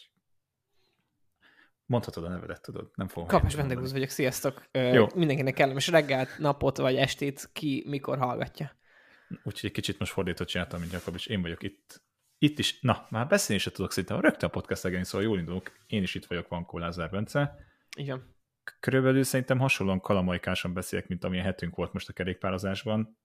Mondhatod a nevedet, tudod, nem fogom. Kapás vendégúz vagyok, sziasztok! Jó. Mindenkinek kellemes reggelt, napot vagy estét, ki mikor hallgatja. Úgyhogy egy kicsit most fordított csináltam, mint Jakab, és én vagyok itt. Itt is, na, már beszélni se tudok szerintem, rögtön a podcast legény, szóval jól indulok. Én is itt vagyok, Kó Lázár Bence. Igen körülbelül szerintem hasonlóan kalamajkásan beszélek, mint amilyen hetünk volt most a kerékpározásban,